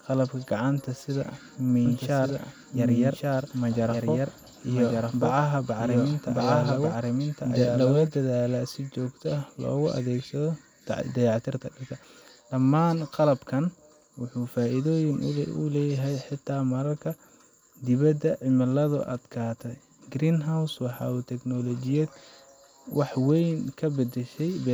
Qalabka gacanta sida miinshaar yar yar, majarafado, iyo bacaha bacriminta ayaa lagu dadaalaa in si joogto ah loogu adeegsado dayactirka dhirta. Dhammaan qalabkan wuxuu fududeeyaa shaqada beeraleyda, wuxuuna ka caawiyaa in ay helaan dalag caafimaad leh, tiro badan, oo tayo leh sanadka oo dhan, xitaa marka dibadda cimiladu adag tahay. Greenhouse ku waa tiknoolajiyad wax weyn ka beddeshay